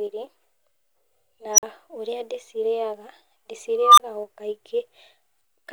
mwĩrĩ na ũrĩa ndĩcirĩaga ,ndĩcirĩaga o kaingi